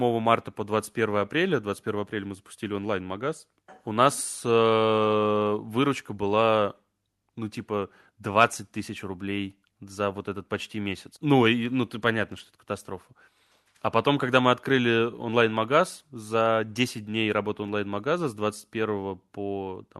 марта по 21 апреля, 21 апреля мы запустили онлайн-магаз, у нас э, выручка была, ну, типа, 20 тысяч рублей за вот этот почти месяц. Ну, и, ну, ты понятно, что это катастрофа. А потом, когда мы открыли онлайн-магаз, за 10 дней работы онлайн-магаза, с 21 по